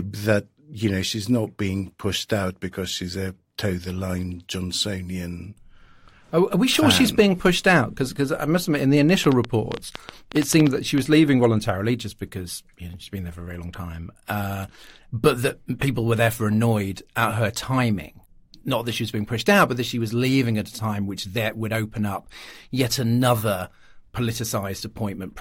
that you know she's not being pushed out because she's a toe the line Johnsonian. Are, we sure fan. she's being pushed out? Because I must admit, in the initial reports, it seemed that she was leaving voluntarily just because you know, she's been there for a very long time, uh, but that people were therefore annoyed at her timing not that she was being pushed out, but that she was leaving at a time which that would open up yet another politicised appointment